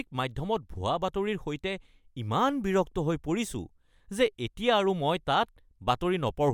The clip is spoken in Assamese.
মাধ্যমত ভুৱা বাতৰিৰ সৈতে ইমান বিৰক্ত হৈ পৰিছো যে এতিয়া আৰু মই তাত বাতৰি নপঢ়ো।